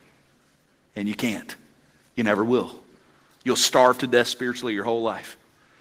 and you can't. You never will. You'll starve to death spiritually your whole life.